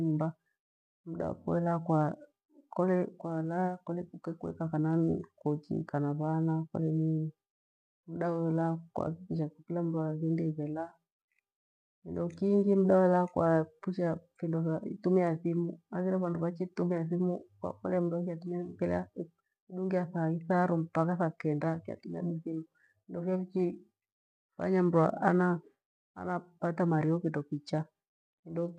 nyumba mda kole nakwa muda kole kwa laa kole kuke kwake kweka kana kuaikaa na vana kole ni mda uyawe laa kuahakikisha kila mruaghendie ilaa, kindo kingi mda welaa kwaepusha findo tha itumia thimu haghire vandu vachitumia thimu kwakolea mru akyatumia idungya thaaitharu mpaka thakenda akyatumia du thimu findofiya fichafanya mru anapatamario kindo kicha kindo